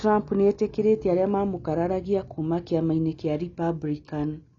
Trump nĩ etĩkĩrĩte arĩa mamũkararagia kuuma kĩama-inĩ kĩa Republican